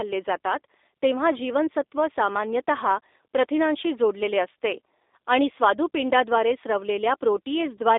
खाल्ले जातात, तेव्हा जीवनसत्व सामान्यतहा प्रथिनांशी जोडलेले असते आणि स्वादुपिंडाद्वारे स्त्रवलेल्या प्रोटीएजद्वारे